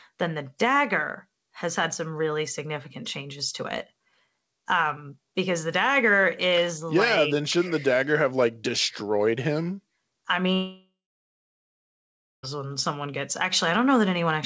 then the dagger has had some really significant changes to it. Um, because the dagger is yeah. Like, then shouldn't the dagger have like destroyed him? I mean, when someone gets. Actually, I don't know that anyone